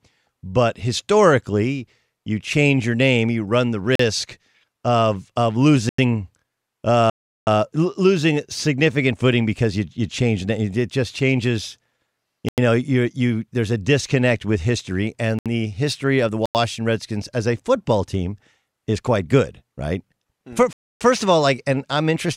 But historically, you change your name, you run the risk of of losing uh, l- losing significant footing because you you change it. It just changes you know, you you there's a disconnect with history, and the history of the Washington Redskins as a football team is quite good, right? Mm. First of all, like, and I'm interested